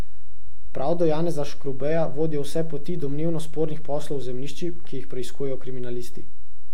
Prav do Janeza Škrubeja vodijo vse poti domnevno spornih poslov z zemljišči, ki jih preiskujejo kriminalisti.